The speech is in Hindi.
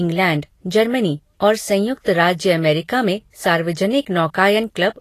इंग्लैंड, जर्मनी और संयुक्त राज्य अमेरिका में सार्वजनिक नौकायन क्लब